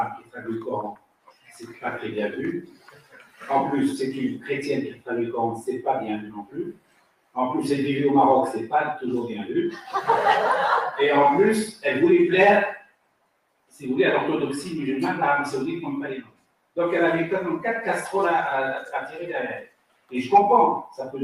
femme qui traduit le Coran, c'est pas très bien vu. En plus, c'est une chrétienne qui traduit le Coran, c'est pas bien vu non plus. En plus, elle vivait au Maroc, c'est pas toujours bien vu. Et en plus, elle voulait plaire, si vous voulez, à l'orthodoxie musulmane, l'Arabie Saoudite comme pas les nôtres. Donc elle avait quand même quatre casseroles à, tirer derrière Et je comprends sa prudence.